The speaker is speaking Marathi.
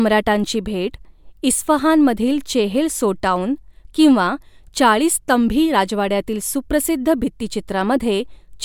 सम्राटांची भेट इस्फहानमधील चेहेल सोटौन किंवा चाळीस स्तंभी राजवाड्यातील सुप्रसिद्ध भित्तिचित्रामध्ये